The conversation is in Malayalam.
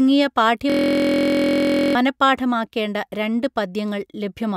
പാഠ്യപദ്ധതിയിൽനിന്നു മനഃപാഠമാക്കേണ്ട രണ്ട് പദ്യങ്ങൾ ലഭ്യമാവും